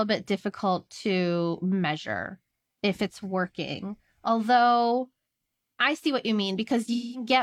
bit difficult to measure if it's working although i see what you mean because you get